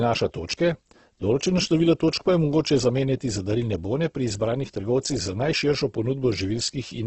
prinaša točke, določeno število točk pa je mogoče zamenjati za darilne bone pri izbranih trgovcih z najširšo ponudbo živilskih